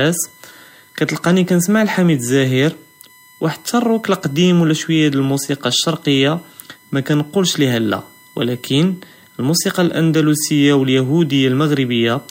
כתלקאני כנסמע לחמיד זוהיר ו hatta לRock לקדים ו לא שוייא דיאל למוסיקא לשרקיה מכנכולש ליהא לא ו ולכין למוסיקא לאנדולוסיה ו ליהודיה למגרביה